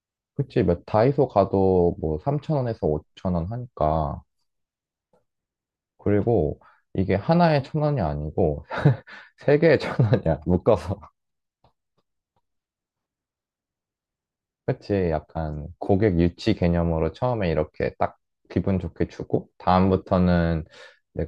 그치. 몇 다이소 가도 뭐 3,000원에서 5,000원 하니까. 그리고 이게 하나에 천 원이 아니고 세 개에 천 원이야 묶어서. 그치. 약간 고객 유치 개념으로 처음에 이렇게 딱 기분 좋게 주고 다음부터는 내가